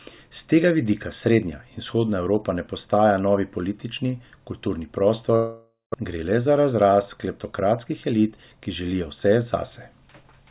S tega vidika srednja in vzhodna Evropa ne postaja novi politični, kulturni prostor, gre le za razrast kleptokratskih elit, ki želijo vse zase.